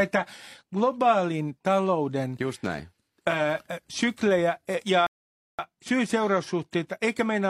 näitä globaalin talouden Just näin syklejä ja syy-seuraussuhteita, eikä meinaa